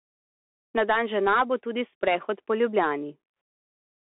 Na dan žena bo tudi sprehod po Ljubljani.